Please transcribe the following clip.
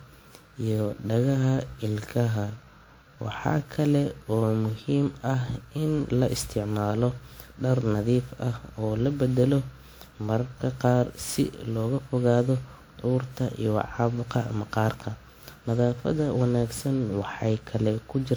iyo dhagaxa ilkaha. Waxa kale oo muhiim ah in la isticmaalo dhar nadiif ah oo la beddelo mararka qaar si looga fogaado urta iyo caabuqa maqaarka. Nadaafadda wanaagsan waxay kaloo ku